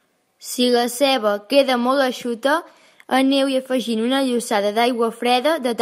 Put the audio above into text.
Si la ceba queda molt eixuta, aneu-hi afegint una llossada d'aigua freda de